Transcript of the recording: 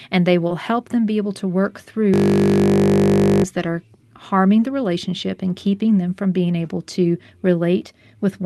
and they will help them be able to work through that are harming the relationship and keeping them from being able to relate with